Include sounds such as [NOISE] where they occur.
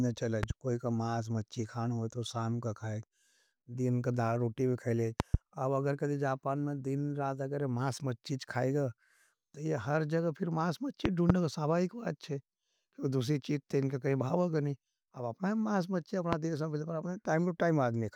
न चलें। कोई का मास मच्ची खान हुए, [HESITATION] तो सामका खाए देन का धारोटी भी कहले अब अगर कदी जापान में दिन राथ। अगर इतने मास मच्ची काईगा तो हर जगह फिर मास मच्ची डूणगा सभाई को आपको अच्छे किनको दुशी चीद थे अपना मास मच्चे अपना देख से पर आपने टाइम को टाइम आदमें